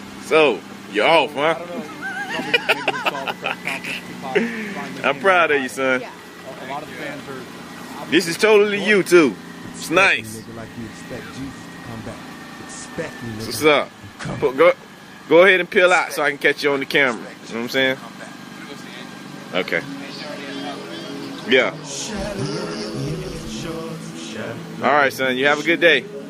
So, you're off, huh? I'm proud of you, son. This is totally you too. It's nice. What's up? go, go ahead and peel out so I can catch you on the camera. You know what I'm saying? Okay. Yeah. All right, son. You have a good day.